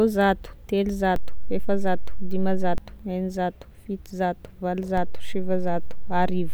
roazato, telozato, efazato, dimanzato, eninzato, fitozato, valozato, sivazato, arivo